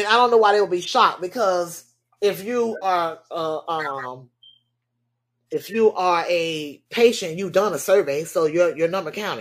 I don't know why they would be shocked because if you are uh, um if you are a patient, you've done a survey, so your your number counted.